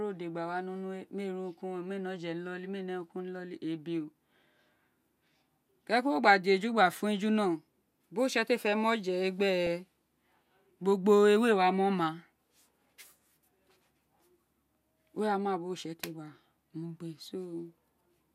ode gba wa nunuwe me rí urun me ee ni oje ni iloli mí éè né ururo ku urun ni iloli ebi o keke wo gba din eju gba fun eju no bi oritse fe tsi gbe mu oje we gbero gbo gbowe we wa mo maa we wa ma eme ti oritse te gba mu gbere